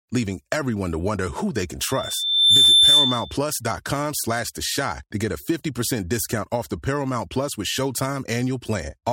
leaving everyone to wonder who they can trust. Visit ParamountPlus.com slash The Shot to get a 50% discount off the Paramount Plus with Showtime annual plan.